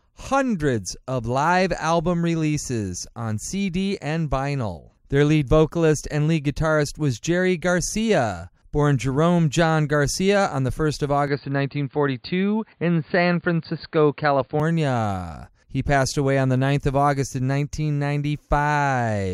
hundreds of live album releases on CD and vinyl. Their lead vocalist and lead guitarist was Jerry Garcia, Born Jerome John Garcia on the 1st of August in 1942 in San Francisco, California. He passed away on the 9th of August in 1995.